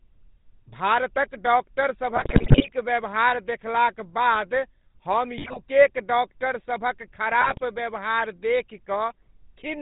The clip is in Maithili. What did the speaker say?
भारतक डॉक्टरसभक नीक व्यवहार देखलाक बाद हम यूकेक डॉक्टरसभक खराब व्यवहार देखि कऽ खिन्न